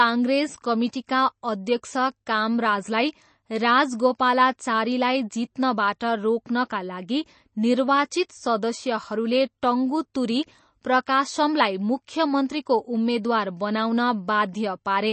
काङ्ग्रेस कमिटीका अध्यक्ष कामराजलाई राजगोपालाचारीलाई जित्नबाट रोक्नका लागि निर्वाचित सदस्यहरूले टङ्गुतुरी प्रकाशमलाई मुख्यमन्त्रीको उम्मेदवार बनाउन बाध्य पारे।